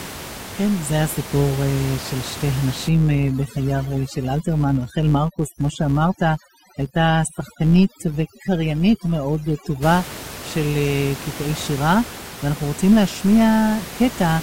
כן, זה הסיפור אה, של שתי הנשים אה, בחייו אה, של אלתרמן. רחל מרקוס, כמו שאמרת, הייתה שחקנית וקריינית מאוד טובה של קטעי שירה, ואנחנו רוצים להשמיע קטע